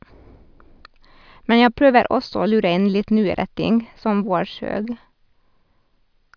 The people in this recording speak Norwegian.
Men jeg prøver også å lure inn litt nyere ting, som "Vårsøg".